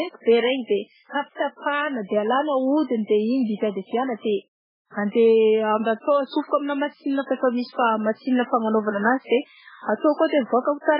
be regny de tapitapahagna de alana hodiny de igny didiadidiagna de andeha amba atao asofoka aminà masinina f afa misy fa masinina fagnaôvana ananzy de atao akao de mivaoka ho